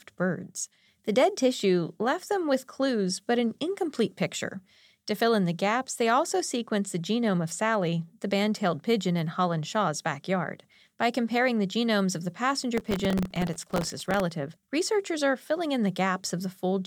birds. The dead tissue left them with clues, but an incomplete picture. To fill in the gaps, they also sequenced the genome of Sally, the band tailed pigeon in Holland Shaw's backyard. By comparing the genomes of the passenger pigeon and its closest relative, researchers are filling in the gaps of the full